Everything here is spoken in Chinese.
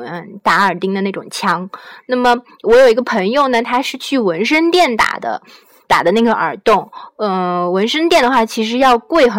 嗯打耳钉的那种枪。那么我有一个朋友呢，他是去纹身店打的，打的那个耳洞。嗯，纹身店的话其实要贵很